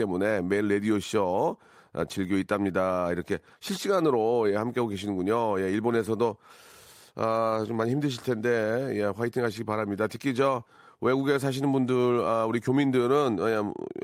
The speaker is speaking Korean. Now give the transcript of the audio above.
때문에 매일 라디오 쇼 아, 즐겨 있답니다. 이렇게 실시간으로 예, 함께하고 계시는군요. 예, 일본에서도 아, 좀 많이 힘드실 텐데 예, 화이팅 하시기 바랍니다. 특히 저 외국에 사시는 분들, 아, 우리 교민들은 어, 예,